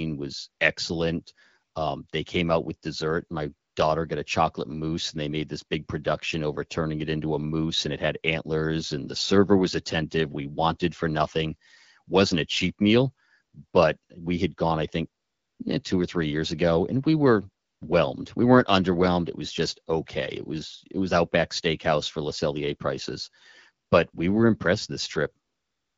was excellent. Um, they came out with dessert. My daughter got a chocolate mousse, and they made this big production over turning it into a mousse, and it had antlers. And the server was attentive. We wanted for nothing. wasn't a cheap meal, but we had gone, I think, eh, two or three years ago, and we were whelmed. We weren't underwhelmed. It was just okay. It was it was Outback Steakhouse for Le Cellier prices, but we were impressed this trip.